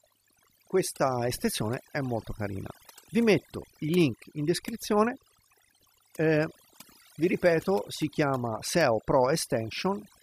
questa estensione è molto carina. Vi metto i link in descrizione. Eh, vi ripeto, si chiama SEO Pro Extension.